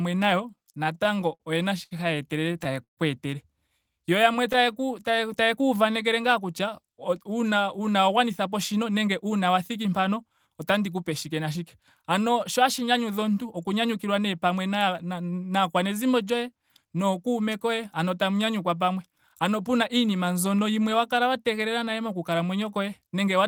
nayo natango oyena sho haya etelele taya ku etele. Yo yamwe tayeku tayekuuvanekele ngee kutya uuna uuna wa gwanitha po shino nenge uuna wa thiki mpano. otandi ku pe shike nashike. Ano shi hashi nyanyudha omuntu oku nyanyukilwa nee pamwe na- naakwanezimo lyoye. nookume koye. ano tamu nyanyukwa pamwe. ano pena iinima yimwe mbyoka wa kala wa tegelela nale moku kalamwenyo koye nenge wa